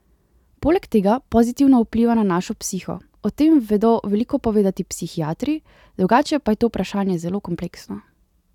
Poleg tega pozitivno vpliva na našo psiho, o tem vedo veliko povedati psihiatri, drugače pa je to vprašanje zelo kompleksno.